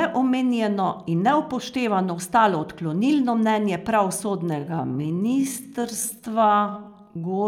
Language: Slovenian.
neomenjeno in neupoštevano ostalo odklonilno mnenje pravosodnega ministrstva